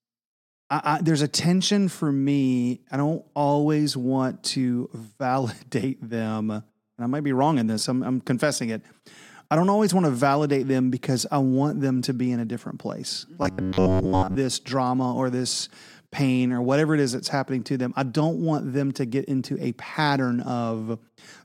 I, I, there's a tension for me. I don't always want to validate them, and I might be wrong in this. I'm, I'm confessing it. I don't always want to validate them because I want them to be in a different place. Like I mm-hmm. don't want this drama or this pain or whatever it is that's happening to them. I don't want them to get into a pattern of